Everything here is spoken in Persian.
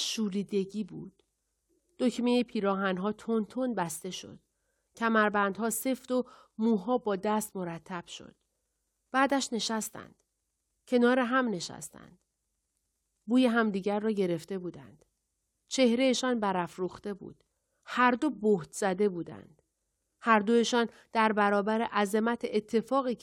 شوریدگی بود دکمه پیراهنها تون تون بسته شد کمربندها سفت و موها با دست مرتب شد. بعدش نشستند. کنار هم نشستند. بوی همدیگر را گرفته بودند. چهرهشان برافروخته بود. هر دو بهت زده بودند. هر دوشان در برابر عظمت اتفاقی